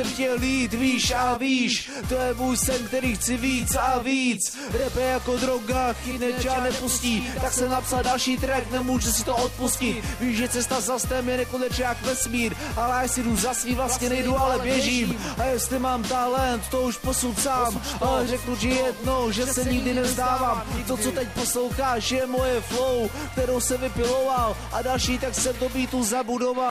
chtěl jít, víš a víš, to je můj sen, který chci víc a víc. Repe je jako droga, chytne a nepustí, tak jsem napsal další track, nemůže si to odpustit. Víš, že cesta za stem je nekonečně jak vesmír, ale já si jdu za svý vlastně nejdu, ale věřím a jestli mám talent, to už posud sám Ale řeknu ti jednou, že se nikdy nevzdávám To co teď posloucháš je moje flow, kterou se vypiloval A další tak se do beatu zabudoval